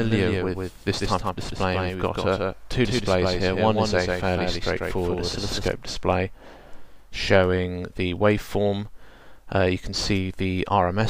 familiar with this type of display, we've got uh, two displays here. One is a fairly straightforward oscilloscope display showing the waveform uh, you can see the RMS